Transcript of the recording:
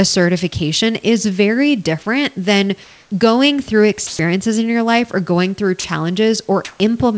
a certification is very different than going through experiences in your life or going through challenges or